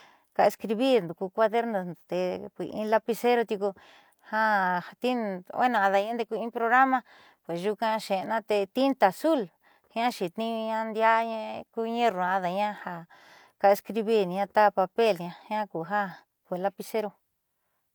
ka escribirndo ku cuadernondo tee in lapicero tiuku ja bueno ada'aña nde'eku in programa pues nyuuka xe'ena tee tinta azul jiaa xeetniiñuña ndiaaña ku ñerru ada'aña ka escribirña ta papelña jiaa kuja pues lapicero.